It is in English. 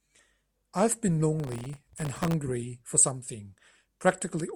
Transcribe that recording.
I've been lonely and hungry for something practically